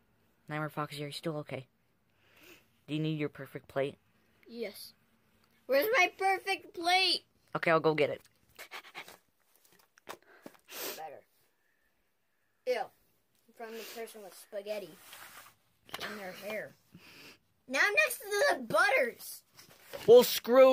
Nightmare Foxy, are you still okay? Do you need your perfect plate? Yes. Where's my perfect plate? Okay, I'll go get it. Better. Ew. From the person with spaghetti in their hair. Now I'm next to the butters. Well, screw